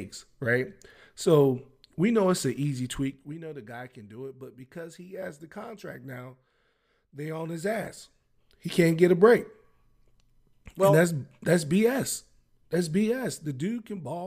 right? So we know it's an easy tweak. We know the guy can do it, but because he has the contract now, they on his ass. He can't get a break. Well, and that's that's BS. That's BS. The dude can ball,